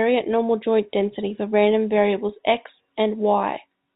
normal joint density for random variables "X" and "Y".